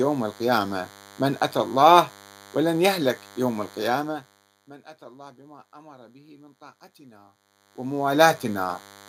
يوم القيامة من أتى الله ولن يهلك يوم القيامة من أتى الله بما أمر به من طاعتنا وموالاتنا